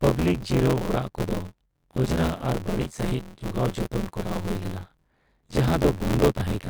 public ᱡᱤᱨᱟᱹᱣ ᱚᱲᱟᱜ ᱠᱚᱫᱚ ᱚᱸᱡᱽᱨᱟ ᱟᱨ ᱵᱟᱹᱲᱤᱡ ᱥᱟᱹᱦᱤᱡ ᱡᱚᱜᱟᱣ ᱡᱚᱛᱚᱱ ᱠᱚᱨᱟᱣ ᱦᱩᱭᱞᱮᱱᱟ, ᱡᱟᱦᱟᱸ ᱫᱚ ᱵᱚᱱᱫᱚ ᱛᱟᱦᱮᱸ